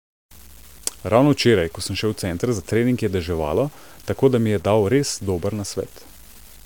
Ravno včeraj, ko sem šel v center za trening, je deževalo, tako da mi je dal res dober nasvet.